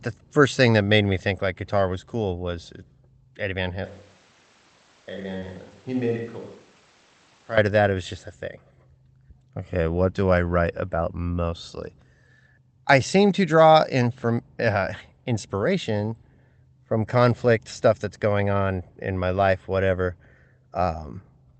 the first thing that made me think like guitar was cool was Eddie Van Halen. Eddie Van Halen. He made it cool. Prior to that, it was just a thing. Okay, what do I write about mostly? I seem to draw in from uh, inspiration from conflict stuff that's going on in my life, whatever. Um,